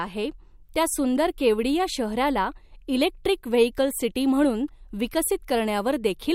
आहे, त्या सुंदर केवड़िया शहराला इलेक्ट्रिक वेहिकल सिटी म्हणून विकसित करण्यावर देखील